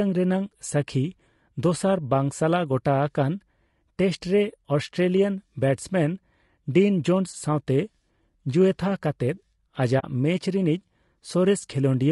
ᱨᱮᱱᱟᱜ ᱥᱟᱹᱠᱷᱤ, ᱫᱚᱥᱟᱨ ᱵᱟᱝ ᱥᱟᱞᱟ ᱜᱚᱴᱟ ᱟᱠᱟᱱ ᱴᱮᱥᱴᱨᱮ ᱚᱥᱴᱨᱮᱞᱤᱭᱟᱹᱱ ᱵᱮᱴᱥᱢᱮᱱ ᱰᱤᱱ ᱡᱚᱱᱥ ᱥᱟᱣᱛᱮ ᱡᱩᱭᱛᱷᱟ ᱠᱟᱛᱮᱫ ᱟᱡᱟᱜ ᱢᱮᱪᱽ ᱨᱤᱱᱤᱡ ᱥᱚᱨᱮᱥ ᱠᱷᱮᱞᱳᱰᱤᱭᱟ